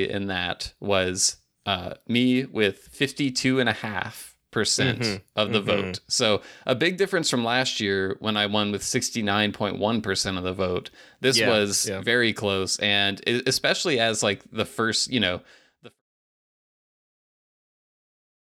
in that was uh, me with 52 and a half percent mm-hmm. of the mm-hmm. vote. So a big difference from last year when I won with 69.1 percent of the vote. This yeah. was yeah. very close, and especially as like the first, you know the first round of votes were coming in. It really was